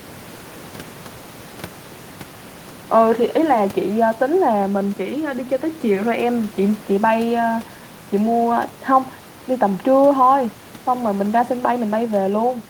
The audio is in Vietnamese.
ừ thì ý là chị ờ, tính là mình chỉ ờ, đi chơi tới chiều thôi em chị chị bay ờ, chị mua ờ, không đi tầm trưa thôi xong rồi mình ra sân bay mình bay về luôn